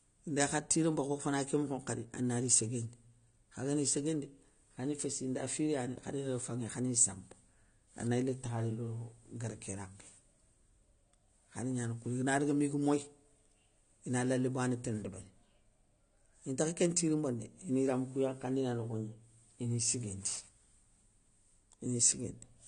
Inda kha tirimba kho fana ké mokho nkhadi, anari séguéndi, kha gani séguéndi, khani féssi inda firéani, khari na daga fanŋé khani sampa, ana yilé takhadé lo gara ké rakhé. Khana gnana koundou, iganadaga miga moyi, ina lalé bané tana débéri, intakha kén ntirimbana dé, ini yiramou kou yankhandina nokhogna ini siguindi, ini siguindi.